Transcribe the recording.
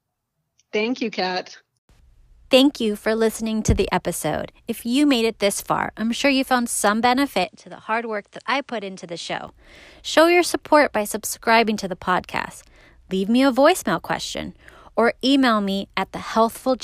Thank you, Kat. Thank you for listening to the episode. If you made it this far, I'm sure you found some benefit to the hard work that I put into the show. Show your support by subscribing to the podcast. Leave me a voicemail question or email me at thehealthfulgypsy